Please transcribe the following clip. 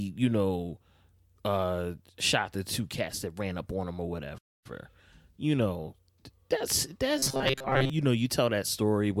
you know, uh, shot the two cats that ran up on him or whatever. You know, that's that's like all right. You know, you tell that story,